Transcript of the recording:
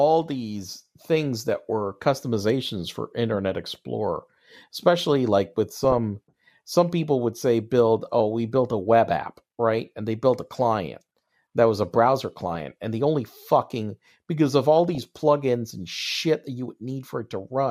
all these things that were customizations for Internet Explorer, especially like with some some people would say build, oh, we built a web app, right? And they built a client that was a browser client. And the only fucking, because of all these plugins and shit that you would need for it to run,